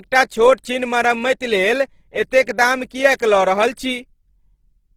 एकटा छोट छीन मरम्मति लेल एतेक दाम किएक लऽ रहल छी?